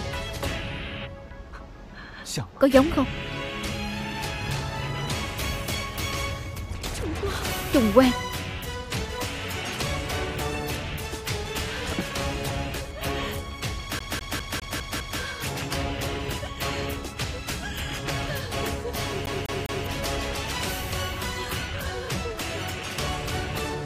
Có giống không Trùng Quang